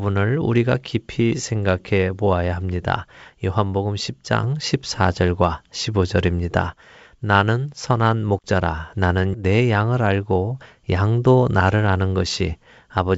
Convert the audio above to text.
부분을 우리가 깊이 생각해 보아야 합니다. 요한복음 10장 14절과 15절입니다. 나는 선한 목자라. 나는 내 양을 알고 양도 나를 아는 것이